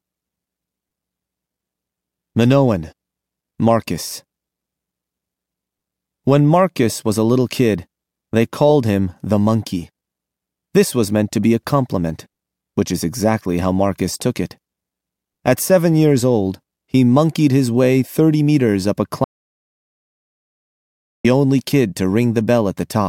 Minoan Marcus When Marcus was a little kid, they called him the monkey. This was meant to be a compliment, which is exactly how Marcus took it. At seven years old, he monkeyed his way 30 meters up a climbing the only kid to ring the bell at the top.